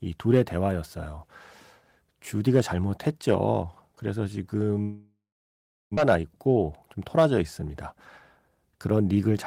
이 둘의 대화였어요. 주디가 잘못했죠. 그래서 지금 나 있고 좀 토라져 있습니다. 그런 닉을